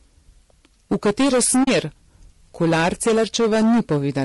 V katero smer, Kolar Celarčeva ni povedala.